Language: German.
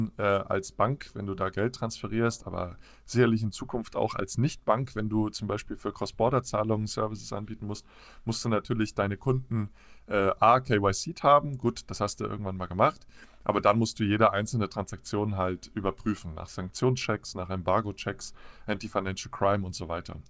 äh, als Bank, wenn du da Geld transferierst, aber sicherlich in Zukunft auch als Nicht-Bank, wenn du zum Beispiel für Cross-Border-Zahlungen Services anbieten musst, musst du natürlich deine Kunden äh, A, KYC haben. Gut, das hast du irgendwann mal gemacht. Aber dann musst du jede einzelne Transaktion halt überprüfen, nach Sanktionschecks, nach Embargo-Checks, Anti-Financial Crime und so weiter.